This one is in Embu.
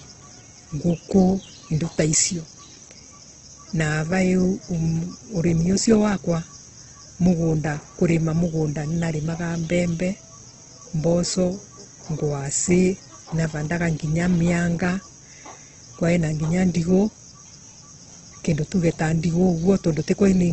nguku na vaii urimi ucio wakwa kurima mugunda ninarimaga mbembe mboco. ngwaci. ninavandaga nginya mianga kwa ii na nginya ndigu ndu tuge ta ndigu uguo tondu tikwa